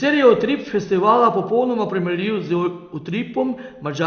je utrip festivala popolnoma primerljiv z utripom